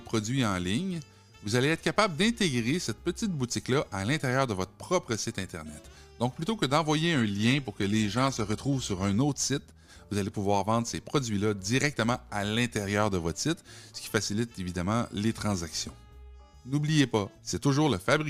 produits en ligne, vous allez être capable d'intégrer cette petite boutique-là à l'intérieur de votre propre site Internet. Donc, plutôt que d'envoyer un lien pour que les gens se retrouvent sur un autre site, vous allez pouvoir vendre ces produits-là directement à l'intérieur de votre site, ce qui facilite évidemment les transactions. N'oubliez pas, c'est toujours le fabricant